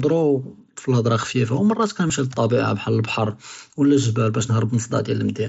נְהַדְרוּ פִּלְהֻדְרָה חְ'פִيفָה וּמְרַאת כַּאנְמְשִי לָא אֶלְטַּבִּיעָה בְּחַל אֶלְבַּחְר וְלָא אֶלְגְּבָּאל בַּש נְהַרְבּ מַלְصַּדَى דִּיַאל אֶלְמְדִינָה,